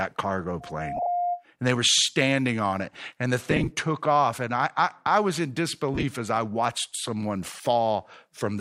that cargo plane and they were standing on it and the thing took off. And I, I, I was in disbelief as I watched someone fall from